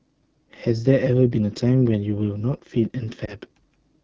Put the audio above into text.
has there ever been A time when you were not fit and fab